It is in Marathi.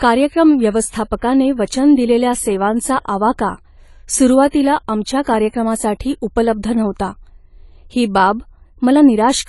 कार्यक्रम व्यवस्थापकाने वचन दिलेल्या सेवांचा आवाका सुरुवातीला आमच्या कार्यक्रमासाठी उपलब्ध नव्हता, ही बाब मला निराश